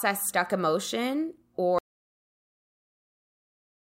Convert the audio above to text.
stuck emotion or um,